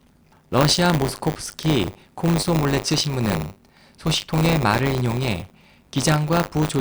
러시아 모스코프스키 콤소몰레츠 신문은 소식통의 말을 인용해 기장과